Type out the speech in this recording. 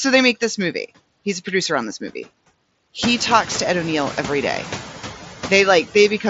they make this movie. He's a producer on this movie. He talks to Ed O'Neill every day. They like they become